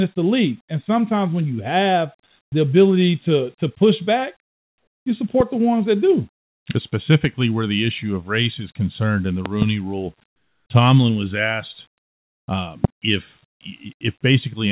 it's the league. And sometimes when you have the ability to to push back, you support the ones that do. Specifically, where the issue of race is concerned and the Rooney Rule, Tomlin was asked um, if if basically